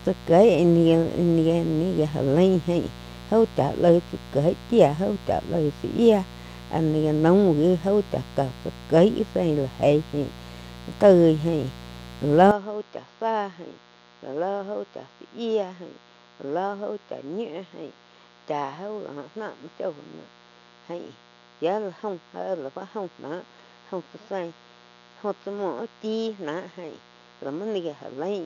chá kieg ih ni la já lain jau chá laig tsá kieh chía aú chá laig záh yíah áh ni gá naum gi jau cháh tsá kieg gi sein la jei aín tói jain la lo jauh chá záh jain lá lo jau chá zá yiá jain lá lo jau cha ñiu jain chá jau có náh muo shou na ain shia la jaum éh lau jaum náh jaum tsá sein jaum tsá muo uh chí náh jain muo ni gá lain